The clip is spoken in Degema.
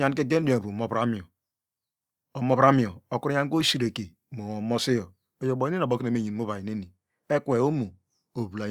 gendiomamuwom okie omnavranuyo omavramyo okru nyanke oshireke okue omosiyo oyo uboneni abokumu eva menyena mu uwanerie ekwe omo ovlayn